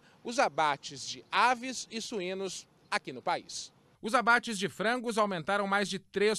os abates de aves e suínos aqui no país. Os abates de frangos aumentaram mais de